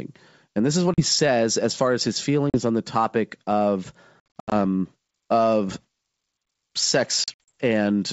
And this is what says as far as his feelings on the topic of um, of sex and